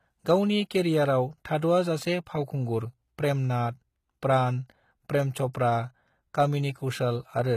गावनि केरियारआव थाद'आजासे फावखुंगुर प्रेम नाथ, प्राण, प्रेम चोपड़ा, कामिनी कौशल आरो